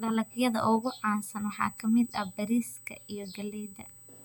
Dalagyada ugu caansan waxaa ka mid ah bariiska iyo galleyda.